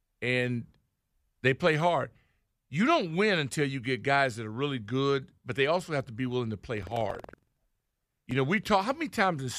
and they play hard. You don't win until you get guys that are really good, but they also have to be willing to play hard. You know, we talk how many times in